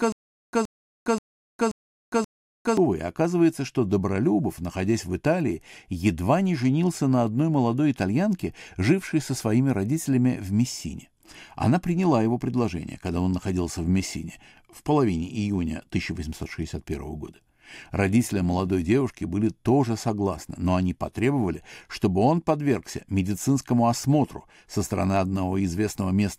рассказов Головачевой оказывается, что Добролюбов, находясь в Италии, едва не женился на одной молодой итальянке, жившей со своими родителями в Мессине. Она приняла его предложение, когда он находился в Мессине, в половине июня 1861 года. Родители молодой девушки были тоже согласны, но они потребовали, чтобы он подвергся медицинскому осмотру со стороны одного известного местного